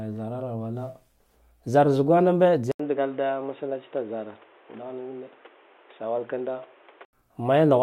tar alwala zar zugananambe tsiyam dagal da masallaci ta zara uɗa nika gawal kanda mu yi